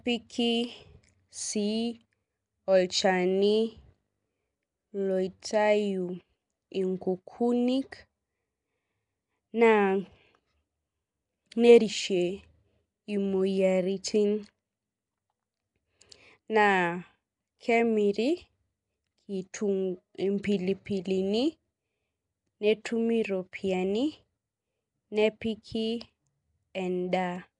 nepiki sii olchani loitayu inkukunik naa nerishi imoyiaritin. Naa kemiri impilipilini netumi iropiani nepiki edaa.